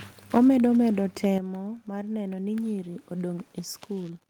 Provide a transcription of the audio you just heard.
Omedo medo temo mar neno ni nyiri odong� e skul,